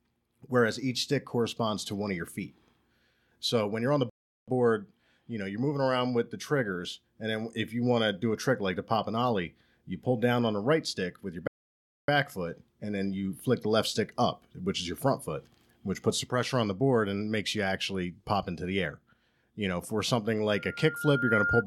whereas each stick corresponds to one of your feet. So when you're on the board, you know, you're moving around with the triggers, and then if you want to do a trick like the pop and ollie, you pull down on the right stick with your back foot, and then you flick the left stick up, which is your front foot, which puts the pressure on the board and makes you actually pop into the air. You know, for something like a kick flip, you're going to pull